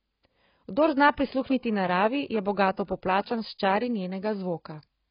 Kdor zna prisluhniti naravi, je bogato poplačan s čari njenega zvoka.